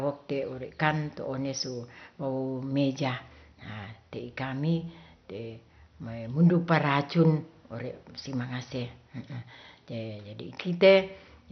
kawok te ore' tu onesu wawo meja teikami munduparacun ore' si mangase te jadi kite